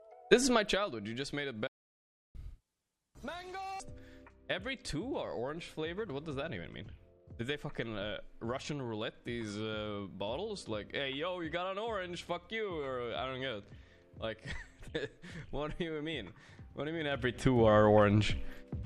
This is my childhood, you just made it better. Mango! Every two are orange flavored? What does that even mean? Did they fucking uh, Russian roulette these uh, bottles? Like, hey, yo, you got an orange, fuck you, or I don't get it. Like, what do you mean? What do you mean every two are orange?